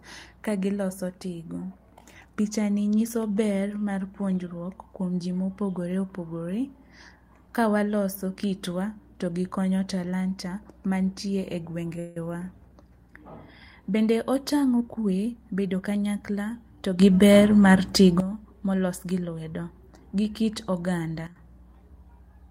kagiloso tigo. Pichani nyiso ber mar puonjruok kuom ji mopogore opogore ka waloso kitwa to gi loso talanta mantie e gwengewa. Bende otang'o kwe, bedo kanyakla to gi ber mar tigo molos gi lwedo gi kit oganda.